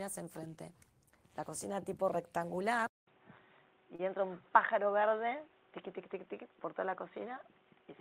mías enfrente. La cocina tipo rectangular y entra un pájaro verde, tiqui, tiqui, tiqui, por toda la cocina y se va.